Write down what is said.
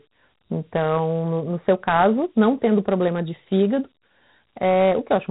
Então, no no seu caso, não tendo problema de fígado, é, o que eu acho